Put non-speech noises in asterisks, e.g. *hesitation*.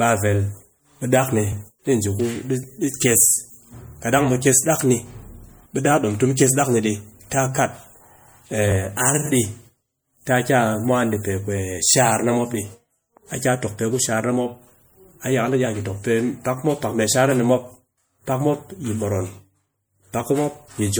baa vel, ɓe dak ni ɗi ji, ɗi kyes, kat ɗang mu kyes dak ni ɓe daa ɗom tɨ mu kyes dak ni dɨ, taa kat *hesitation* ar di, taa ki a mwan dɨ pe shaar mop dɨ, a ki a tokpe ku shaar na mop, a yakal a iya ki tokpe, pak mee shaar na mop, pak mop yi moron, pak mop yi